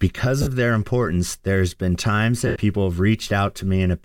Because of their importance, there's been times that people have reached out to me in a